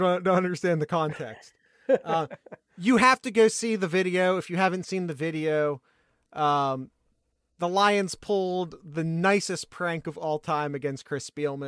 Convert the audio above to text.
don't understand the context. Uh, you have to go see the video if you haven't seen the video. Um, the Lions pulled the nicest prank of all time against Chris Spielman,